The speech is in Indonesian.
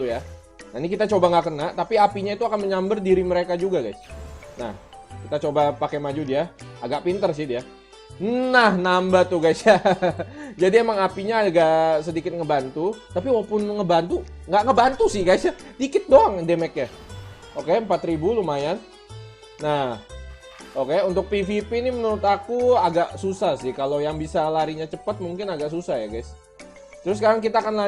ya. Nah, ini kita coba nggak kena, tapi apinya itu akan menyambar diri mereka juga, guys. Nah, kita coba pakai maju dia. Agak pinter sih dia. Nah, nambah tuh guys ya. Jadi emang apinya agak sedikit ngebantu. Tapi walaupun ngebantu, nggak ngebantu sih guys ya. Dikit doang damage-nya. Oke, 4000 lumayan. Nah, oke okay, untuk PVP ini menurut aku agak susah sih. Kalau yang bisa larinya cepat mungkin agak susah ya guys. Terus sekarang kita akan